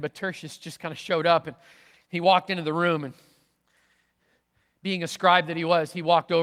but Tertius just kind of showed up and he walked into the room and being a scribe that he was, he walked over,